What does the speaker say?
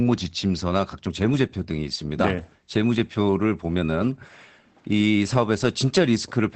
공무지침서나 각종 재무제표 등이 있습니다. 네. 재무제표를 보면은 이 사업에서 진짜 리스크를